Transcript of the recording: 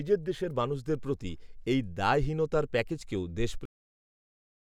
নিজের দেশের মানুষদের প্রতি এই দায়হীনতার প্যাকেজকেও দেশপ্রেম